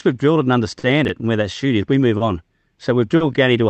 we've drilled it and understand it and where that shoot is, we move on. So we've drilled Ghanie to